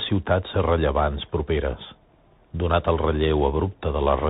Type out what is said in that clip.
ciutats rellevants properes, donat el relleu abrupte de la